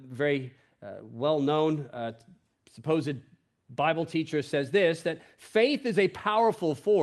very uh, well known uh, supposed Bible teacher says this that faith is a powerful